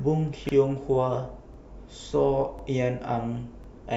Bong Hiong Hwa Saw Ean Ang